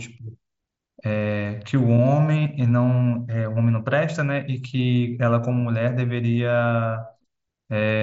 de- é, que o homem e não, é, o homem não presta, né? E que ela, como mulher, deveria